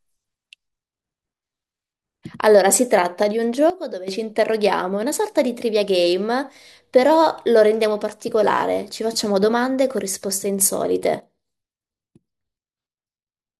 Allora, si tratta di un gioco dove ci interroghiamo, è una sorta di trivia game, però lo rendiamo particolare, ci facciamo domande con risposte insolite.